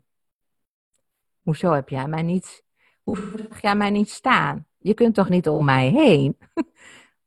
Hoezo heb jij mij niet? Hoezo zag jij mij niet staan? Je kunt toch niet om mij heen?